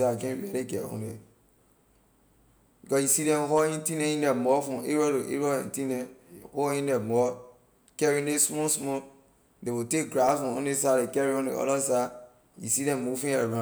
I can’t really get on it because you see them hauling thing neh in la mouth from area to area and thing neh hold in la mouth carrying it small small ley will take grass from on ley side carry on ley other side you see neh moving around